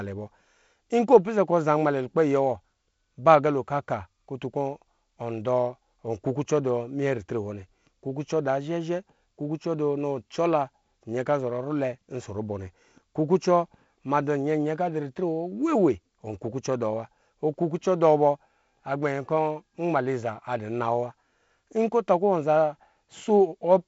bɔ. Nkɔ ɔ pisɛ kɔ ɔza nmalɛ lukpɛ ayɛwɔ ba agalo kɔ aka kɔ ɔndu nkuku cɔ du minyɛ ritre wɔnɛ kukucɔ du azhɛ zhɛ kukucɔ du nɔ cɔla nyɛ nkɔ azɔrɔ rulɛvɛ ɔsɔ rubɔ nɛ kukucɔ madu nyɛ kɔ adu ritre wɔ weewe ɔnkukucɔ dɔwa ɔkukucɔ dɔɔ bɔ agbɛnyɛ kɔ nmaliza adu nna wɔ wa nkɔ ɔtakɔ ɔnza so